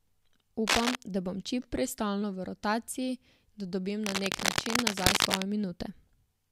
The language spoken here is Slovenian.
Upam, da bom čim prej stalno v rotaciji, da dobim na neki način nazaj svoje minute.